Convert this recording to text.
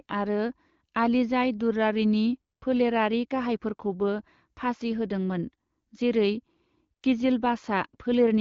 आरो आलीजाई दुर्रानीनि फोलेरारि गाहायफोरखौबो फासि होदोंमोन, जेरै किजिलबाशआ फोलेरनि